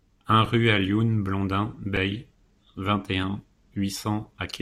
un rue Alioune Blondin Beye, vingt et un, huit cents à